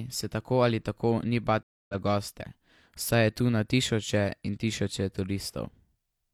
se tako ali tako ni bati za goste, saj je tu na tisoče in tisoče turistov.